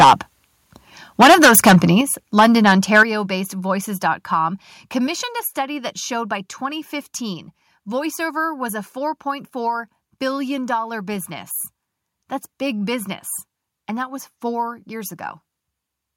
job. One of those companies, London, Ontario based Voices.com, commissioned a study that showed by 2015, voiceover was a $4.4 billion business. That's big business. And that was four years ago.